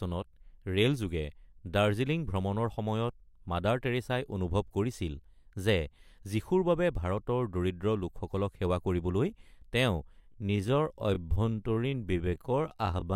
চনত ৰেলযোগে দাৰ্জিলিং ভ্ৰমণৰ সময়ত মাদাৰ টেৰেছাই অনুভৱ কৰিছিল যে যীশুৰ বাবে ভাৰতৰ দৰিদ্ৰ লোকসকলক সেৱা কৰিবলৈ তেওঁ নিজৰ অভ্যন্তৰীণ বিবেকৰ